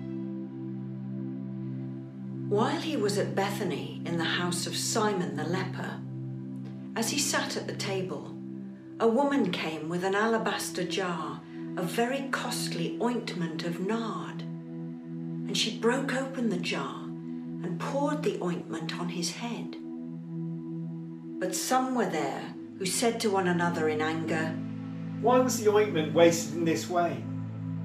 While he was at Bethany in the house of Simon the leper, as he sat at the table, a woman came with an alabaster jar of very costly ointment of nard. And she broke open the jar and poured the ointment on his head. But some were there who said to one another in anger, Why was the ointment wasted in this way?